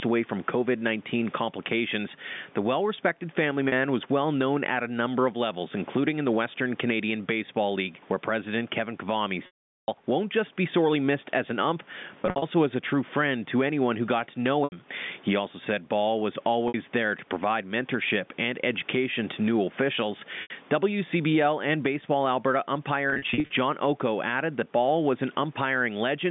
away from COVID 19 complications. The well respected family man was well known at a number of levels, including in the Western Canadian Baseball League, where President Kevin Kvame Ball won't just be sorely missed as an ump, but also as a true friend to anyone who got to know him. He also said Ball was always there to provide mentorship and education to new officials. WCBL and Baseball Alberta umpire in chief John Oko added that Ball was an umpiring legend